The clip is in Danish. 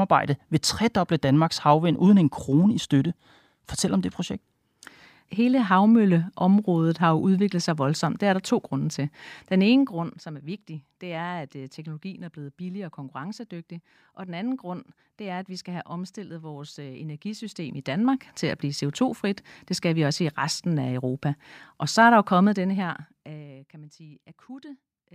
samarbejde ved tredoble Danmarks havvind uden en krone i støtte. Fortæl om det projekt hele havmølleområdet har jo udviklet sig voldsomt. Det er der to grunde til. Den ene grund, som er vigtig, det er, at øh, teknologien er blevet billig og konkurrencedygtig. Og den anden grund, det er, at vi skal have omstillet vores øh, energisystem i Danmark til at blive CO2-frit. Det skal vi også i resten af Europa. Og så er der jo kommet den her, øh, kan man sige, akutte